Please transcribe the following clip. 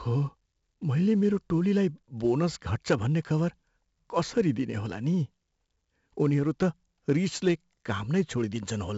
मैले मेरो टोलीलाई बोनस घट्छ भन्ने खबर कसरी दिने होला नि? उनीहरू त रिसले काम नै छोडिदिन्छन् होला!